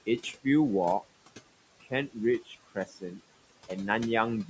Edgefield Walk Kent Ridge Crescent and Nanyang